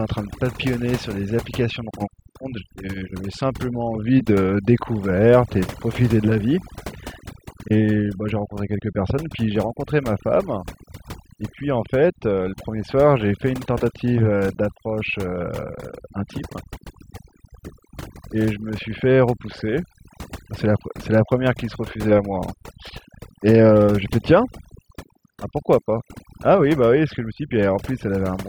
en train de papillonner sur les applications de rencontres. J'étais- J'avais simplement envie de découverte et de profiter de la vie. Et bah, j'ai rencontré quelques personnes, puis j'ai rencontré ma femme. Et puis en fait, euh, le premier soir, j'ai fait une tentative euh, d'approche euh, intime et je me suis fait repousser. C'est la, pre- c'est la première qui se refusait à moi. hein. Et euh, j'ai fait, tiens. Ah, pourquoi pas? Ah oui, bah oui, parce que je me suis dit, puis euh, en plus, elle avait un bon